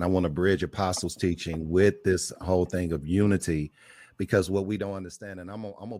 I want to bridge Apostle's teaching with this whole thing of unity because what we don't understand, and I'm gonna, I'm gonna